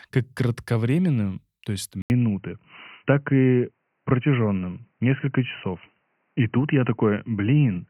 как кратковременным, то есть минуты, так и протяженным, несколько часов. И тут я такой, блин,